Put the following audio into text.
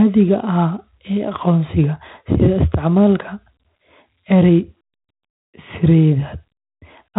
caadiga ahaa ee aqoonsiga sida isticmaalka eray-sirreedyada